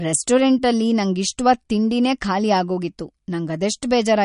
ರೆಸ್ಟೋರಂಟಲ್ಲಿ ನಂಗಿಷ್ಟವಾದ್‌ ತಿಂಡಿನೇ ಖಾಲಿ ಆಗೋಗಿತ್ತು, ನಂಗದೆಷ್ಟ್‌ ಬೇಜಾರಾಯ್ತು